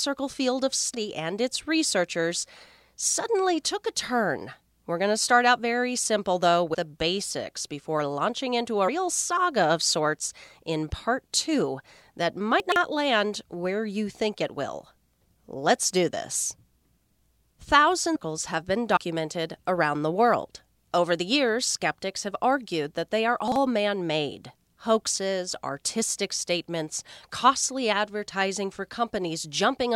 circle field of study and its researchers suddenly took a turn. We're going to start out very simple, though, with the basics before launching into a real saga of sorts in part two that might not land where you think it will. Let's do this. Thousands circles have been documented around the world. Over the years, skeptics have argued that they are all man made hoaxes, artistic statements, costly advertising for companies jumping